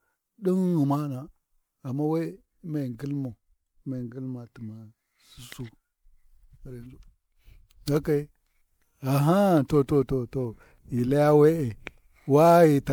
me